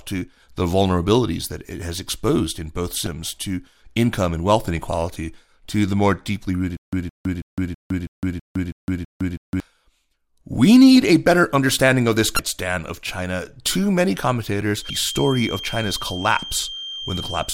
to the vulnerabilities that it has exposed in both systems, to income and wealth inequality, to the more deeply rooted We need a better understanding of this writes Dan of China. Too many commentators the story of China's collapse. When the collapse